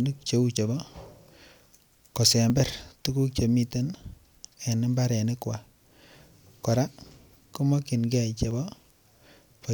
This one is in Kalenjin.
Cheu chebo kosember tuguk Che miten en mbarenikwak kora ko mokyingei chebo